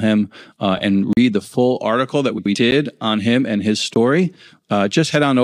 him uh, and read the full article that we did on him and his story, uh, just head on